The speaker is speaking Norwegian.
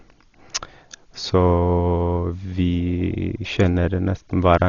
Så vi kjenner nesten